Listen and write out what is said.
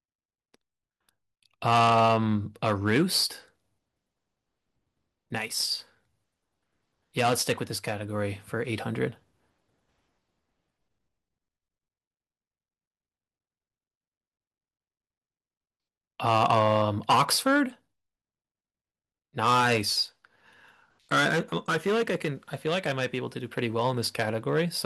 Um, a roost? Nice. Yeah, let's stick with this category for 800. Uh, um, Oxford? Nice. All right, I, I feel like I can, I feel like I might be able to do pretty well in this category, so